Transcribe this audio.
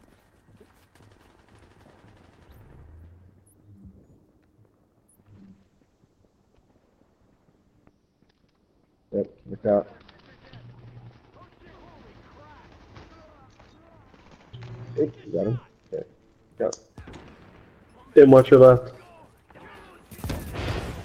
Yep, missed out. Oops, got him. Okay. Yep. Didn't watch your left.